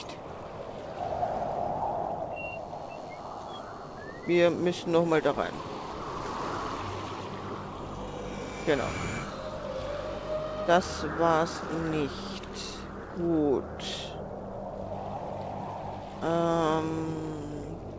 Wir müssen noch mal da rein. Genau. Das war's nicht. Gut. Ähm,